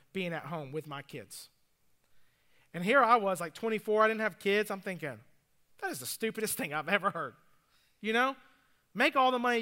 being at home with my kids. And here I was, like 24, I didn't have kids. I'm thinking, that is the stupidest thing I've ever heard. You know? Make all the money